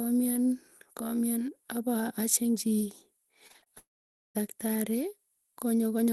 komian, komian apo achengchi taktari, konyo